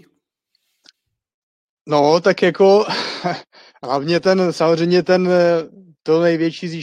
No, tak jako hlavně ten, samozřejmě ten, eh, to největší